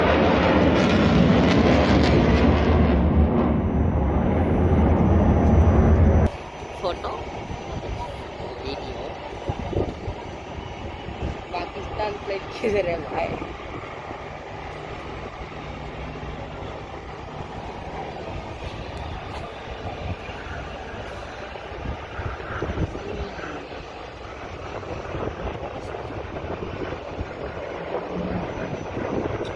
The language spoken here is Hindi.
तरीके से रह